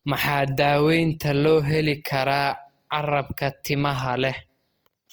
Maxaa daawaynta loo heli karaa carrabka timaha leh?